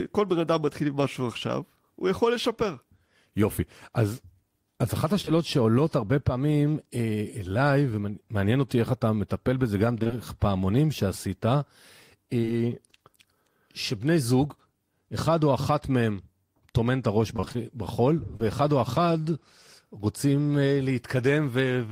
כל בן אדם מתחיל עם משהו עכשיו, הוא יכול לשפר. יופי, אז אז אחת השאלות שעולות הרבה פעמים אה, אליי, ומעניין אותי איך אתה מטפל בזה גם דרך פעמונים שעשית, אה, שבני זוג, אחד או אחת מהם טומן את הראש בחול, ואחד או אחד רוצים אה, להתקדם ו-